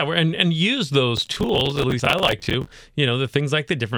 we're, and and use those tools. At least I like to. You know, the things like the different